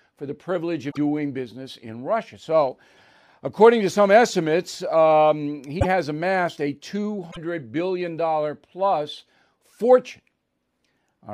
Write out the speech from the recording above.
for the privilege of doing business in Russia. So, according to some estimates, um, he has amassed a $200 billion plus fortune all